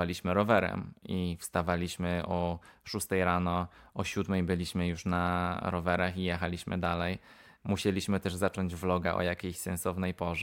rowerem i wstawaliśmy o 6 rano, o 7 byliśmy już na rowerach i jechaliśmy dalej. Musieliśmy też zacząć vloga o jakiejś sensownej porze,